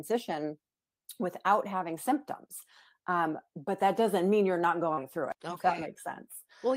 transition without having symptoms. Um, but that doesn't mean you're not going through Okay. If that makes sense. Well,